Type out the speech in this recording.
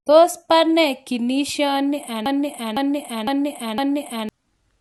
Tos banee kinishanii -anan